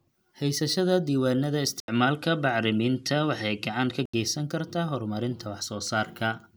Haysashada diiwaannada isticmaalka bacriminta waxay gacan ka geysan kartaa horumarinta wax soo saarka.